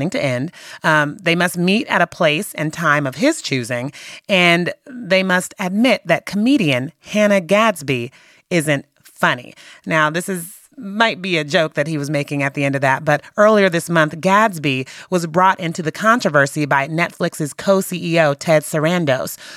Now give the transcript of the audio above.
to end. Um, they must meet at a place and time of his choosing, and they must admit that comedian Hannah Gadsby isn't funny. Now, this is might be a joke that he was making at the end of that, but earlier this month, Gadsby was brought into the controversy by Netflix's co CEO, Ted Sarandos,